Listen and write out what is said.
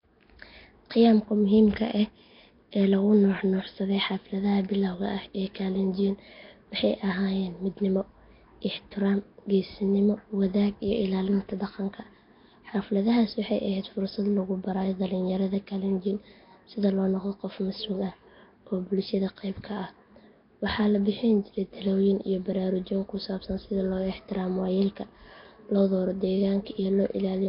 Qiyamka muhiimka ah ee lagu nuuxnuuxsaday xafladaha bilawga ah ee kalenjiin waxay ahaayeen midnimo, ixtiraam, geesinimo, wadaag iyo ilaalinta dhaqanka. Xafladahaasi waxay ahayd fursad lagu barayo dhallinyarada kalenjiin sida loo noqdo qof mas’uul ah oo bulshada qayb ka ah. Waxaa la bixin jiray talooyin iyo baraarujin ku saabsan sida loo ixtiraamo waayeelka, loo dhawro deegaanka iyo loo ilaaliyo